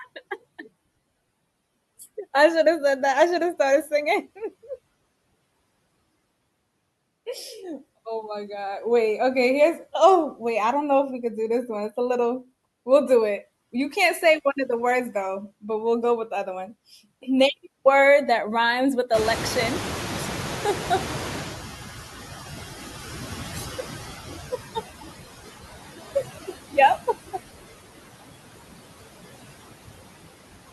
I should have said that. I should have started singing. Oh my God. Wait, okay, here's oh wait, I don't know if we could do this one. It's a little we'll do it. You can't say one of the words though, but we'll go with the other one. Name a word that rhymes with election. Yep.